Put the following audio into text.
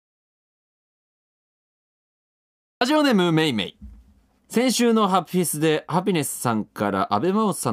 ラジオネーム、めいめい。先週のハッピーェスでハピネスさんから安倍真央さ